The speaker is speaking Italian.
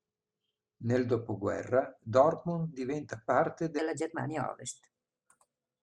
Nel dopoguerra Dortmund diventa parte della Germania Ovest.